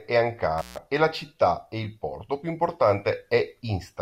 è Ankara, e la città e il porto più importante è